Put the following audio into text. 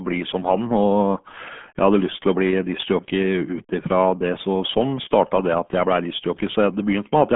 å bli som han. og jeg hadde lyst til å bli discjockey ut ifra det. Så sånn starta det at jeg blei discjockey. Så det begynte med at